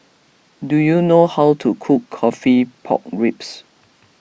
do you know how to cook Coffee Pork Ribs